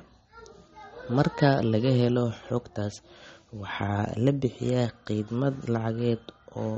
Marka laga helo xogtaas, waxaa la bixiyaa khidmad lacageed oo